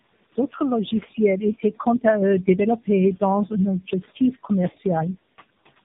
D'autres logiciels étaient quant à eux développés dans un objectif commercial.